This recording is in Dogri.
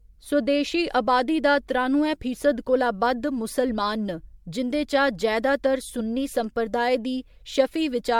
स्वदेशी अबादी दा त्रानुए फीसद कोला बद्ध मुसलमान न जिं'दे चा जैदातर सुन्नी संप्रदाय दी शफी